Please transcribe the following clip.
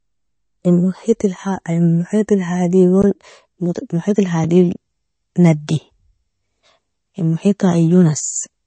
in محيط الهادي محيط الهادي gon محيط الهادي la nadi, in mohita ai jo nas,